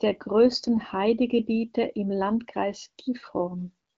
der größten Heidegebiete im Landkreis Gifhorn.